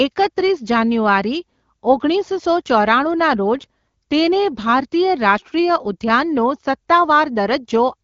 એકત્રીસ જાન્યુઆરી, ઓગણીસસો ચોરાણુંના રોજ તેને ભારતીય રાષ્ટ્રીય ઉદ્યાનનો સત્તાવાર દરજ્જો